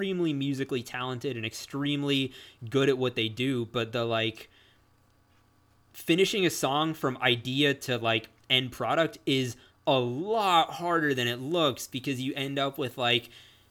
musically talented and extremely good at what they do, but the like finishing a song from idea to like end product is a lot harder than it looks because you end up with like